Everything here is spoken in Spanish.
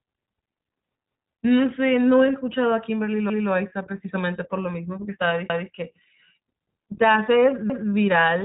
No sé, no he escuchado a Kimberly Loaiza precisamente por lo mismo, porque estaba que te haces viral